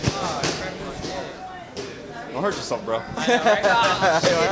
Don't hurt yourself, bro. I know, right? oh,